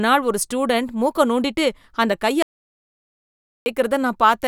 நாள் ஒரு ஸ்டூடென்ட் மூக்க நோண்டிட்டு அந்தக் கைய தேய்க்கிறத நான் பாத்தேன்.